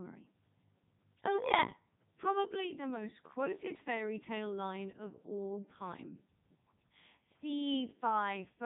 summary? Oh, yeah, probably the most quoted fairy tale line of all time. Fee, fi, fo,